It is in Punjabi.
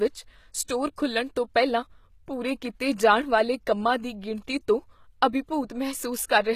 ਵਿੱਚ ਸਟੋਰ ਖੁੱਲ੍ਹਣ ਤੋਂ ਪਹਿਲਾਂ ਪੂਰੇ ਕੀਤੇ ਜਾਣ ਵਾਲੇ ਕੰਮਾਂ ਦੀ ਗਿਣਤੀ ਤੋਂ ਅਭਿਭੂਤ ਮਹਿਸੂਸ ਕਰ